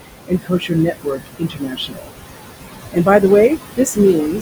and Kosher Network International. And by the way, this means